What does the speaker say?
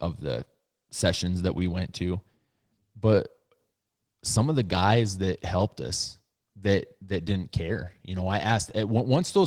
of the sessions that we went to. But some of the guys that helped us that that didn't care. You know, I asked once those